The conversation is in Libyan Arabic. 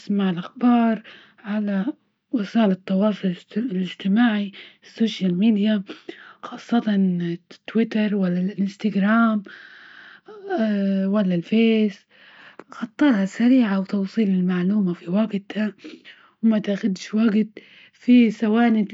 الأخبار على وسائل التواصل الإج-الإجتماعي السوشيال ميديا، خاصة التويتر ولا الإنستجرام ولا الفيس، قطاعة سريعة وتوصيل المعلومة في وجتها متاخدش وجت، في ثواني